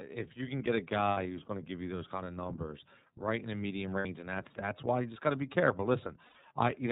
if you can get a guy who's going to give you those kind of numbers, right in a medium range, and that's that's why you just got to be careful. Listen, I you